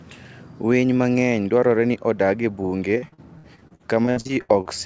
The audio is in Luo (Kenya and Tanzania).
Winy mang'eny dwarore ni odag e bunge kama ji ok